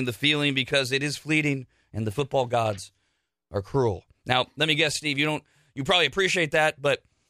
the feeling because it is fleeting and the football gods are cruel. Now, let me guess, Steve, you don't you probably appreciate that, but